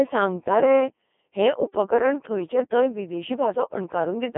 सांगता रे! हें उपकरण थंयचे थंय विदेशी भासो अणकारून दिता?